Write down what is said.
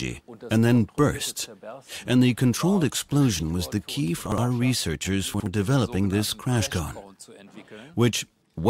and then bursts. And the controlled explosion was the key for our researchers for developing this crash cone, which, when